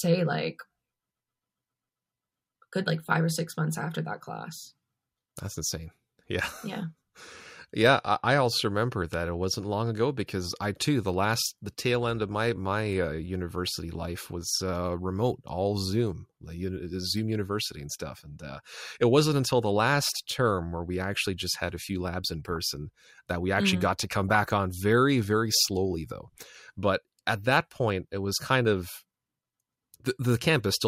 say like good like 5 or 6 months after that class. That's insane. Yeah. Yeah. Yeah, I, I also remember that it wasn't long ago because I too the last the tail end of my my uh, university life was uh, remote, all Zoom, like, Zoom University and stuff. And uh, it wasn't until the last term where we actually just had a few labs in person that we actually mm-hmm. got to come back on very very slowly though. But at that point, it was kind of the, the, campus still